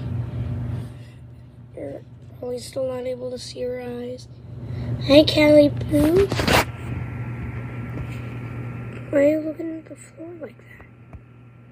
you're probably still not able to see her eyes. Hi, Cali Poo. Why are you looking at the floor like